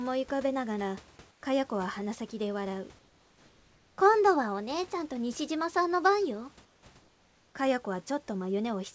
思い浮かべながら、かや子は鼻先で笑う。今度はお姉ちゃんと西島さんの番よ。かや子はちょっと眉根を潜